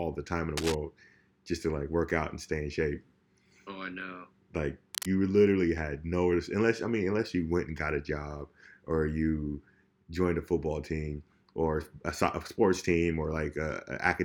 all the time in the world just to like work out and stay in shape oh i know like you literally had no, unless I mean unless you went and got a job or you joined a football team or a, a sports team or like a, a acad-